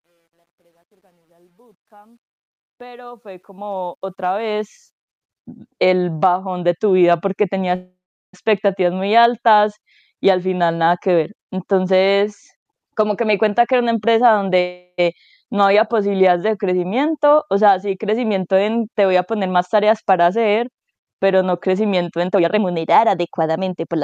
en la empresa que organiza el bootcamp, pero fue como otra vez el bajón de tu vida porque tenía expectativas muy altas y al final nada que ver. Entonces, como que me cuenta que era una empresa donde no había posibilidades de crecimiento, o sea, sí crecimiento en te voy a poner más tareas para hacer, pero no crecimiento en te voy a remunerar adecuadamente por